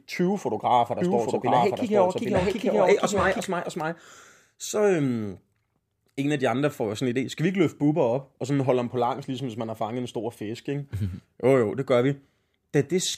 20 fotografer, der står og tager billeder. Hey, kig herover, kig herover, kig herover. Hey, så mig, og så mig, og så mig. Så øhm, en af de andre får sådan en idé. Skal vi ikke løfte buber op? Og sådan holde dem på langs, ligesom hvis man har fanget en stor fisk, ikke? jo, jo, det gør vi. Da det